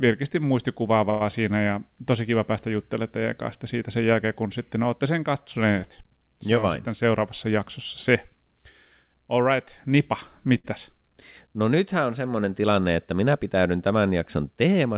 virkisti muistikuvaavaa siinä ja tosi kiva päästä juttelemaan teidän kanssa siitä sen jälkeen, kun sitten olette sen katsoneet. Se Joo vain. Sitten seuraavassa jaksossa se. Alright, Nipa, mitäs? No nythän on semmoinen tilanne, että minä pitäydyn tämän jakson teemassa